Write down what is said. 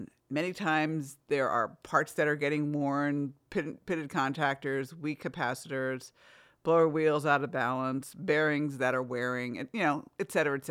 many times there are parts that are getting worn, pitted contactors, weak capacitors, blower wheels out of balance, bearings that are wearing, you know, et cetera, et